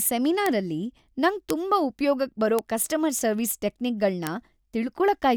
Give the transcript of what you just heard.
ಸೆಮಿನಾರಲ್ಲಿ ನಂಗ್‌ ತುಂಬಾ ಉಪ್ಯೋಗಕ್‌ ಬರೋ ಕಸ್ಟಮರ್‌ ಸರ್ವಿಸ್ ಟೆಕ್ನಿಕ್‌ಗಳ್ನ ತಿಳ್ಕೊಳಕ್ಕಾಯ್ತು.